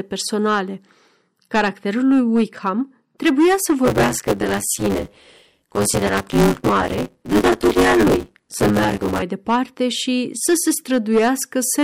personale. Caracterul lui Wickham trebuia să vorbească de la sine, considera prin urmare de datoria lui să meargă mai departe și să se străduiască să